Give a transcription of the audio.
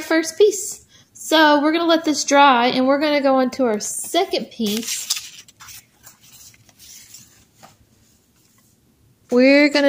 first piece. So we're going to let this dry and we're going to go onto our second piece. We're going